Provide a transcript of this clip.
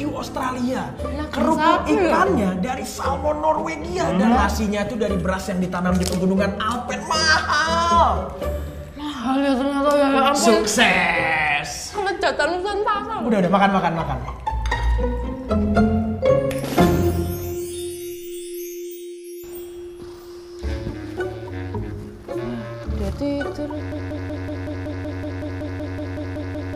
Australia. Kerupuk ikannya dari salmon Norwegia hmm. dan nasinya itu dari beras yang ditanam di pegunungan Alpen mahal. Mahal ya ternyata ya. Ampun. Sukses. Kelejatan Nusantara. Udah udah makan makan makan. Nah, tidur.